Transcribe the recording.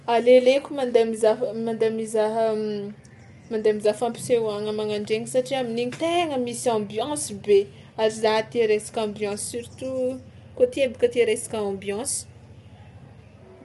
Aleleoko mandeha mizaha mandeha mizaha mandeha mizaha fampisehoàgna manan-dregny amin'iny tegna misy ambiance be ary za tia resaka ambiance surtout côtier bôka tia resaka ambiance.